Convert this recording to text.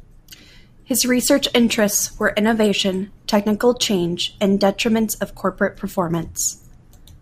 His research interests were innovation, technical change and determinants of corporate performance.